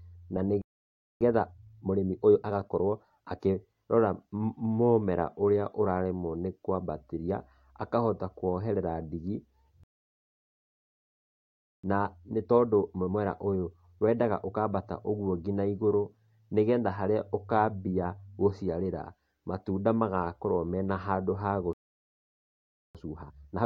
Na nĩgetha mũrĩmi ũyũ agakorwo, akĩrora mũmera ũrĩa ũraremwo nĩkũambatĩria, akahota kũwoherera ndigi, na nĩtondũ mũmera ũyũ wendaga ũkambata ũguo kinya igũrũ, nĩgetha harĩa ũkambia gũciarĩra, matunda magakorwo me na handũ ha gũcuha. Na hau